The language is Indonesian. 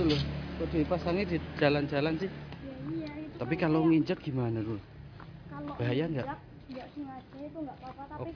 loh. Kok dipasangnya di jalan-jalan sih? Ya, iya, iya Tapi kan kalau nginjek gimana, Dul? Kalau bahaya nggak? Nggak sengaja itu nggak apa-apa, tapi oh,